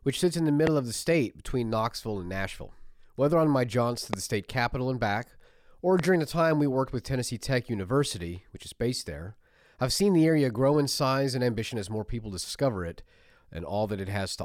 which sits in the middle of the state between Knoxville and Nashville. Whether on my jaunts to the state capitol and back, or during the time we worked with Tennessee Tech University, which is based there, I've seen the area grow in size and ambition as more people discover it and all that it has to